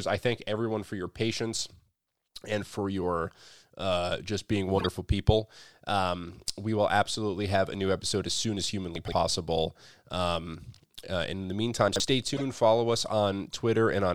I thank everyone for your patience and for your uh, just being wonderful people. Um, we will absolutely have a new episode as soon as humanly possible. Um, uh, in the meantime, stay tuned. Follow us on Twitter and on